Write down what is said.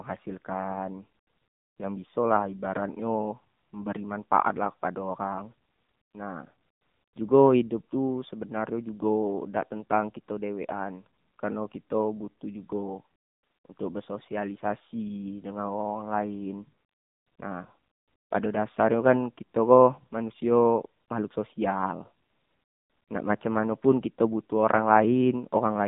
menghasil kan, yang biso lah ibarat nyo memberi kan manfaat kepado orang, nah jugo hidup tu jugo sebenar nyo dak tentang kito dewek an kareno kito butuh jugo nak bersosialisasi dengan ang lain-lain, nah pado dasar nyo kan kito ko makhluk social, nak macam mano pun butuh orang lain, orang